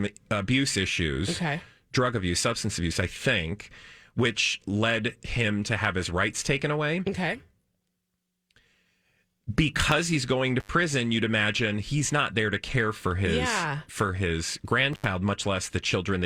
abuse issues. Okay. Drug abuse, substance abuse, I think, which led him to have his rights taken away. Okay. Because he's going to prison, you'd imagine he's not there to care for his yeah. for his grandchild, much less the children that